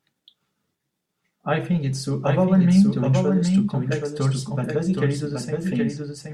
I think it’s too overwhelming to introduce two complex tools that basically do the same